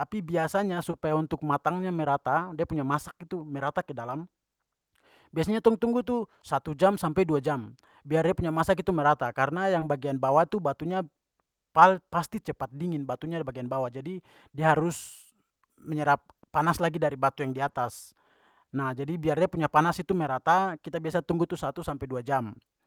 Tapi biasanya supaya untuk matangnya merata, dia punya masak itu merata ke dalam, biasanya tong tunggu tu satu jam sampai dua jam biar dia punya masak itu merata, karna yang bagian bawah tu batunya pal-pasti cepat dingin, batunya di bagian bawah, jadi dia harus menyerap panas lagi dari batu yang di atas. Nah, jadi biar dia punya panas itu merata kita biasa tunggu tu satu sampai dua jam.